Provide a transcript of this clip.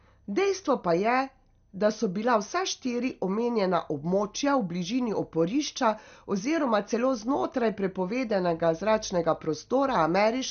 Dejstvo pa je, da so bila vsa štiri omenjena območja v bližini oporišča oziroma celo znotraj prepovedanega zračnega prostora ameriške